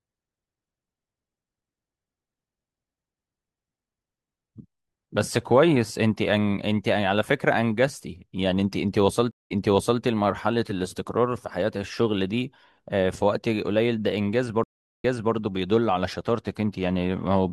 بس كويس انت أن... انت أن... على فكرة انجزتي يعني انت انت وصلتي لمرحلة الاستقرار في حياة الشغل دي آه، في وقت قليل ده انجاز برضو بيدل على شطارتك انت يعني ما هو